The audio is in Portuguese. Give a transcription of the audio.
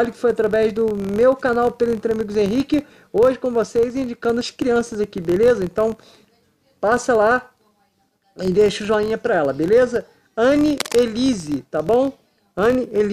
que foi através do meu canal pelo Entre Amigos Henrique, hoje com vocês, indicando as crianças aqui, beleza? Então, passa lá e deixa o joinha para ela, beleza? Anne Elise, tá bom? Anne